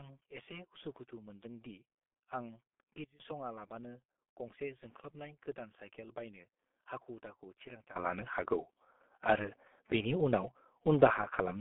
एसे उसु-खुथु मोनदों दि आं बिजिरसङालाबानो गंसे जोंख्लाबनाय गोदान साइकेल बायनो हाखु-दाखु थिरांथा लानो हागौ आरो बेनि उनाव उनदाहा खालामनो